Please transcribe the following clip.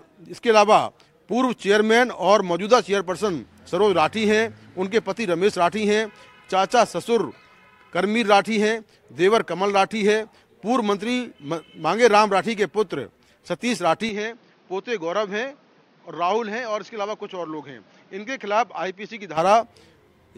इसके अलावा पूर्व चेयरमैन और मौजूदा चेयरपर्सन सरोज राठी हैं उनके पति रमेश राठी हैं चाचा ससुर करमीर राठी हैं देवर कमल राठी है पूर्व मंत्री मांगे राम राठी के पुत्र सतीश राठी हैं पोते गौरव हैं और राहुल हैं और इसके अलावा कुछ और लोग हैं इनके खिलाफ आईपीसी की धारा